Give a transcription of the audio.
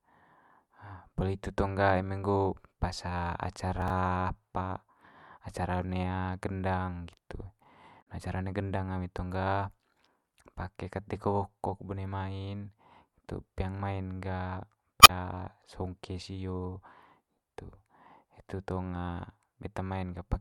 poli itu tong ga eme nggo pas acara apa acara one gendang nggitu. Acara one gendang ami tong ga pake kat deko wokok bone mai'n hitu, peang mai'n ga songke sio, hitu. Hitu tong beta mai'n tong